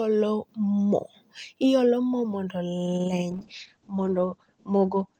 tiolo mo, iolo mo mondo leny mondo mogo